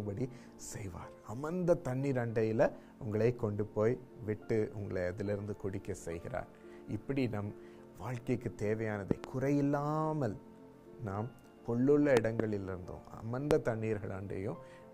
செய்வார் அமர்ந்த தண்ணீர் அண்டையில் உங்களை கொண்டு போய் விட்டு உங்களை அதிலிருந்து குடிக்க செய்கிறார் இப்படி நம் வாழ்க்கைக்கு தேவையானதை குறையில்லாமல் நாம் பொல்லுள்ள இடங்களிலிருந்தும் அமர்ந்த தண்ணீர்கள் ஆண்டையும்